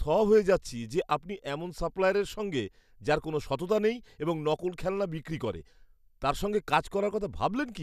থ হয়ে যাচ্ছি যে আপনি এমন সাপ্লায়ারের সঙ্গে, যার কোনও সততা নেই এবং নকল খেলনা বিক্রি করে, তার সঙ্গে কাজ করার কথা ভাবলেন কী